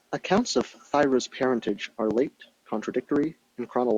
Accounts of Thyra's parentage are late, contradictory and